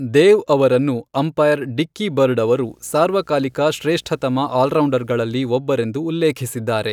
ದೇವ್ ಅವರನ್ನು umpire Dickie Bird ಅವರು ಸಾರ್ವಕಾಲಿಕ ಶ್ರೇಷ್ಠತಮ ಆಲ್ರೌಂಡರ್ಗಳಲ್ಲಿ ಒಬ್ಬರೆಂದು ಉಲ್ಲೇಖಿಸಿದ್ದಾರೆ.